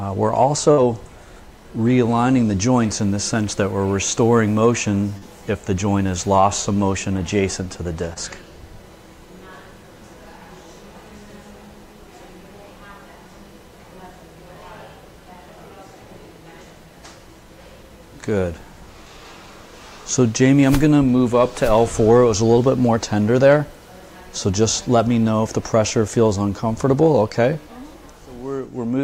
Uh, we're also realigning the joints in the sense that we're restoring motion if the joint has lost some motion adjacent to the disc. Good. So Jamie, I'm gonna move up to L4. It was a little bit more tender there. So just let me know if the pressure feels uncomfortable, okay? So we're, we're